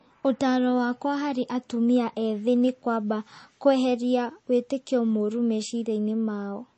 "Ũtaaro wakwa harĩ atumia ethĩ nĩ kwamba kweheria wĩtekio moru meciria-inĩ mao.